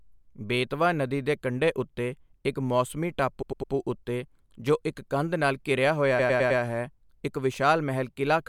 ਬੇਤਵਾ ਨਦੀ ਦੇ ਕੰਢੇ ਉੱਤੇ ਇੱਕ ਮੌਸਮੀ ਟਾਪੂ ਉੱਤੇ, ਜੋ ਇੱਕ ਕੰਧ ਨਾਲ ਘਿਰਿਆ ਹੋਇਆ ਹੈ, ਇੱਕ ਵਿਸ਼ਾਲ ਮਹਿਲ ਕਿਲ੍ਹਾ